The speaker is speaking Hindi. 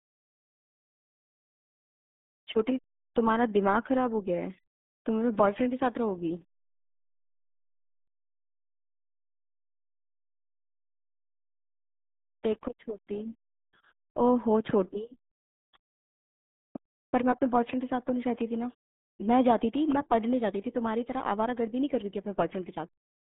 छोटी तुम्हारा दिमाग खराब हो गया है तुम अपने बॉयफ्रेंड के साथ रहोगी देखो छोटी ओहो छोटी पर मैं अपने बॉयफ्रेंड के साथ तो नहीं रहती थी ना मैं जाती थी मैं पढ़ने जाती थी तुम्हारी तरह आवारागर्दी नहीं कर रही थी अपने बॉयफ्रेंड के साथ